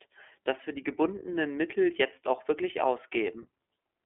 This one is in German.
dass wir die gebundenen Mittel jetzt auch wirklich ausgeben.